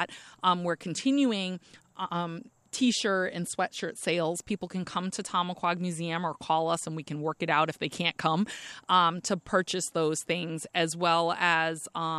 Um, we're continuing. Um, t-shirt and sweatshirt sales. People can come to Tomaquag Museum or call us and we can work it out if they can't come um, to purchase those things as well as um,